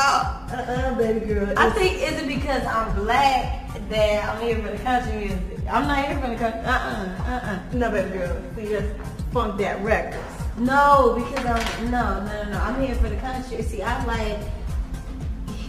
about. Uh-uh, baby girl. I think is it because I'm black that I'm here for the country music. I'm not here for the country. Uh-uh, uh-uh. No, baby girl. See, that's Funk That Records. No, because I'm, no, no, no, no. I'm here for the country. See, I like